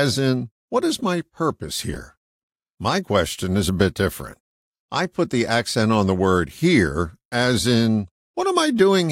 as in, what is my purpose here? My question is a bit different. I put the accent on the word here, as in, what am I doing